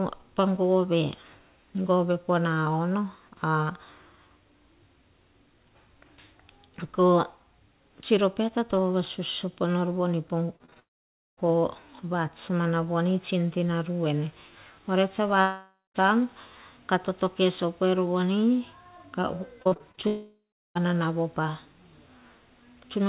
koh tsioropeta to vavasus sopo nor poh poh